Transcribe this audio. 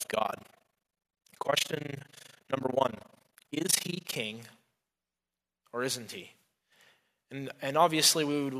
God. Question number one Is he king or isn't he? And, and obviously, we would